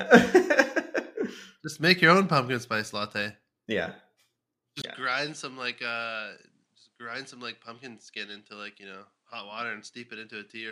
just make your own pumpkin spice latte. Yeah. Just yeah. grind some like uh just grind some like pumpkin skin into like, you know, hot water and steep it into a tea or